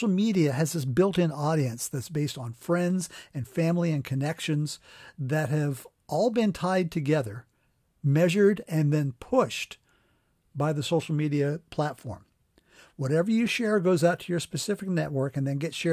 media has this built in audience that's based on friends and family and connections that have all been tied together, measured, and then pushed by the social media platform. Whatever you share goes out to your specific network and then gets shared